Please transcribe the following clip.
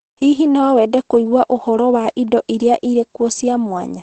Hihi no wende kũigua ũhoro wa indo iria irĩ kuo cia mwanya?